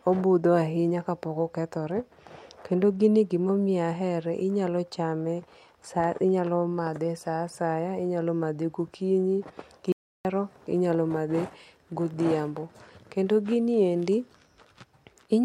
obudho ahinya ka pok okethore. Kendo gini gimomiyo ahere, inyalo chame inyalo madhe sa asaya. Inyalo madhe gokinyi kihero. Inyalo madhe godhiambo. Kendo gini endi